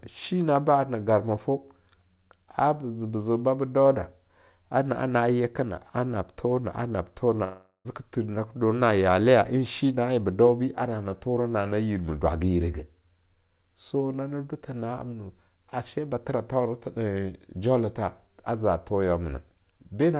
shi naa baba arna garmafo, abbe ze be zeo babe dauda, ar na'an na, yekena, a nab tho na'a, nab tho na'a, zeke thi nake done na'a yaleya en be daubi ara na na thoro naa nayil ma dwaga yireh gah so nane do tha na'amna, ase nathera jauletha aza thau yaawumina, be